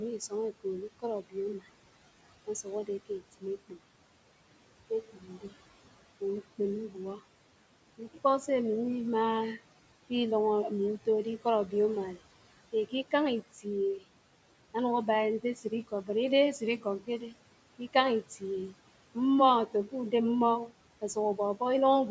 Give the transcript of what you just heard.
ísóñ ékòrò íkót òbiòmá ásùk ádé ké étũn ékpòm, ñke kpòn dé, ñùn ñkpòn ñgw. Mkpó sé ámí ñnímáhák’ílùñ ámí ñtòdé íkót ábiòmá dé adé k’ikáñ ítíehé ánùn ábá ñté ésit íkód bét ídéhé esid ikod kédé, íkáñ ítiéhé, mmóñ átébù ùdeb mmón ásùk ábóbóhó ílùñ ágwò